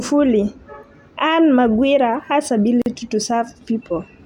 Magufuli:Anne Maghwira has ability to serve people.